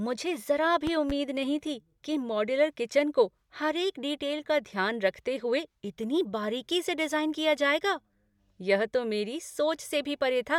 मुझे ज़रा भी उम्मीद नहीं थी कि मॉड्यूलर किचन को हर एक डिटेल का ध्यान रखते हुए इतनी बारीकी से डिजाइन किया जाएगा! यह तो मेरी सोच से भी परे था।